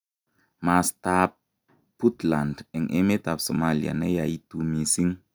Mastaa ab Puntland eng emet ab Somalia neyaituu misiing